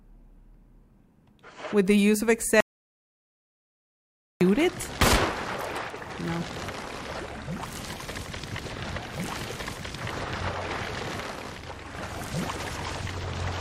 With the use of excessive shoot it? No.